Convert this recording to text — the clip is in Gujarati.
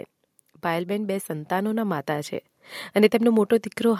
પાયલબેન બે સંતાનોના માતા છે અને તેમનો મોટો દીકરો